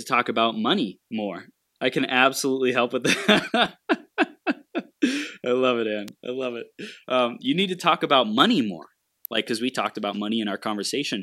talk about money more. I can absolutely help with that. I love it, Anne. I love it. Um, you need to talk about money more. Like, because we talked about money in our conversation.